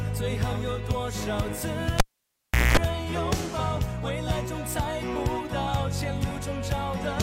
最好有多少次人拥抱，未来中猜不到，前路中找得